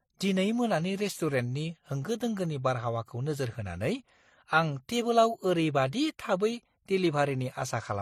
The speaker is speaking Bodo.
दिनै मोनानि रेस्टुरेन्टनि होंगो दोंगोनि बारहावाखौ नोजोर होनानै, आं टेबोलाव ओरैबादि थाबै देलिभारिनि आसा